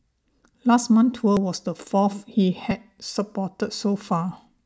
last month's tour was the fourth he has supported so far